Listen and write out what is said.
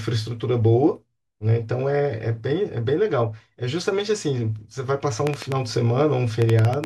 infraestrutura boa, né? Então é, é bem, é bem legal. É justamente assim, você vai passar um final de semana ou um feriado